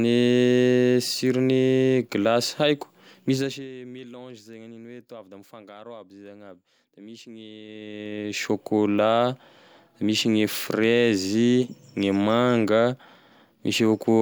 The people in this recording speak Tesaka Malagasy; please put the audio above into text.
karazane sirone glasy haiko: misy zash melange zay gn'aniny hoe da avy da mifangaro aby izy agnaby, misy gne chocolat, misy gne frezy, gne manga, misy avao koa